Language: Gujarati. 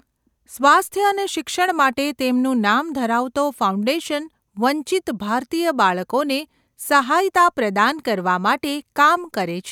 સ્વાસ્થ્ય અને શિક્ષણ માટે તેમનું નામ ધરાવતો ફાઉન્ડેશન વંચિત ભારતીય બાળકોને સહાયતા પ્રદાન કરવા માટે કામ કરે